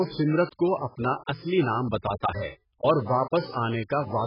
سمرت کو اپنا اصلی نام بتاتا ہے اور واپس آنے کا وعدہ